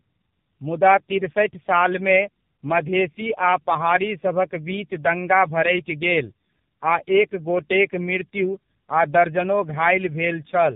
मुदा तिरसठि सालमे, मधेसी आ पहाड़ीसभक बिच दङ्गा भड़कि गेल आ एक गोटेक मृत्यु आ दर्जनो घाइल भेल छल।